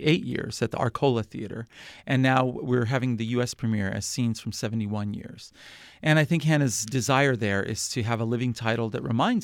Years at the Arcola Theater. And now we're having the US premiere as Scenes from 71 Years. And I think Hannah's desire there is to have a living title that reminds